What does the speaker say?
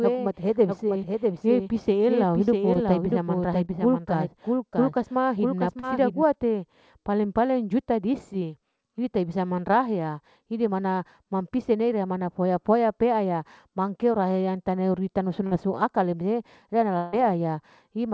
e laku mate hete museiepisie elauoo, pise elai idopo tahe bisa mandrahi kulkas, kulakas ma rina pisida kuat'e paleng paleng juta disi kita bisa man rahya, hide mana man piseni mana foya peaya mankeeo orahe yang taneo sunnate akale lapea ya, hima